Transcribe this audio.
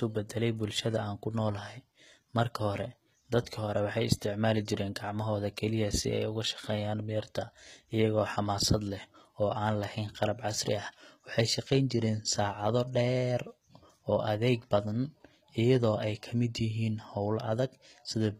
isbedelay bulshada aan ku noolahay. Marka hore, dadkii hore waxay isticmaali jireen gacmahooda kaliya si ay uga shaqeeyaan beerta, iyagoo xamaasad leh oo aan lahayn qalab casri ah. Waxay shaqeyn jireen saacado dheer oo adkeyd, badanaa iyadoo ay ka mid yihiin hawlo adag sida